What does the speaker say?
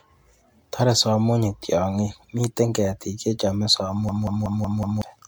Tore somunyik tiongik (minden ketik chechome somunyik